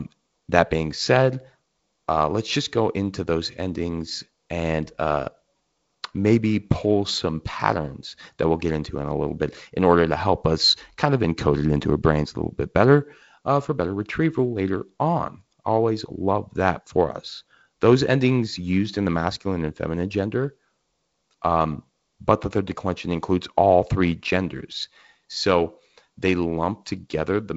that being said, uh, let's just go into those endings and uh, maybe pull some patterns that we'll get into in a little bit in order to help us kind of encode it into our brains a little bit better uh, for better retrieval later on. Always love that for us. Those endings used in the masculine and feminine gender, um, but the third declension includes all three genders. So they lump together the